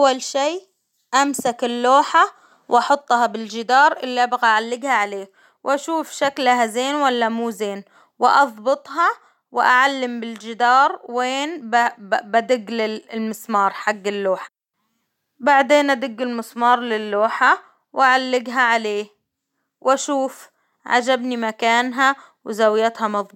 شيء أمسك اللوحة وأحطها بالجدار اللي أبغى أعلجها عليه، وأشوف شكلها زين ولا مو زين، وأزبطها وأعلم بالجدار وين بدق لل للمسمار حق اللوحة، بعدين أدج المسمار للوحة، وأعلجها عليه، واشوف عجبني مكانها وزاويتها